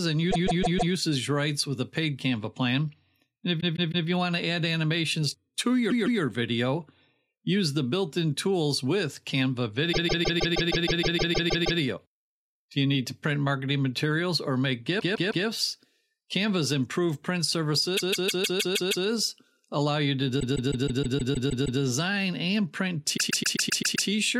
and usage rights with a paid Canva plan. And if you want to add animations to your video, use the built in tools with Canva Video. Do you need to print marketing materials or make gifts? Canva's improved print services allow you to design and print t